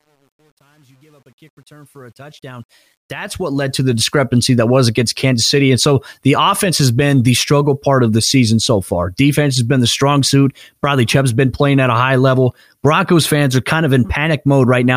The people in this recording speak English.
over four times, you give up a kick return for a touchdown. That's what led to the discrepancy that was against Kansas City. And so the offense has been the struggle part of the season so far. Defense has been the strong suit. Bradley Chubb's been playing at a high level. Broncos fans are kind of in panic mode right now,